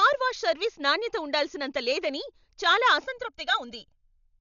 Car wash service నాణ్యత ఉండాల్సినంత లేదని చాలా అసంతృప్తిగా ఉంది.